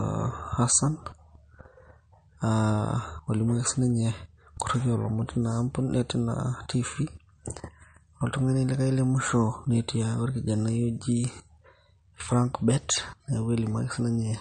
ah Hassan, ah olimu ake sinye nkorroki olomon tina TV. Oltung'ani likae lemusho, netii ake orkijanai oji Frank Bet, kelimu ake sininye